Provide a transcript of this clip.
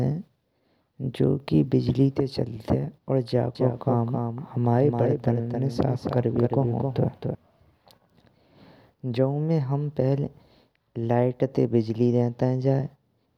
है जो कि बिजली ते चलतये, और जाको काम हमरे बरतन ने साफ करवेको होन्तयो। जाऊ में हम पहल लाइट ते बिजली दइंतय जाए,